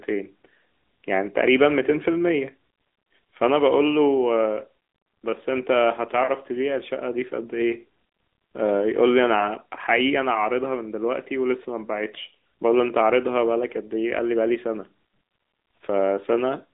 مرتين يعني تقريبا 200% فانا بقول له آه، بس انت هتعرف تبيع الشقة دي في قد ايه آه، يقول لي انا ع- حقيقي انا عارضها من دلوقتي ولسه ما اتباعتش بقول له انت عارضها بقالك قد ايه قال لي بقالي سنة فسنة